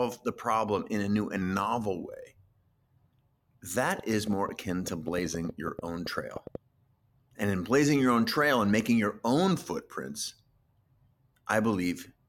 the problem in a new and novel way, that is more akin to blazing your own trail. And in blazing your own trail and making your own footprints, I believe